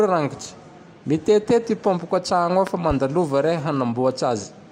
ragnitse, mitete ty mpômpiko an-tragno ao fa mandalova rehe hanamboatr'azy.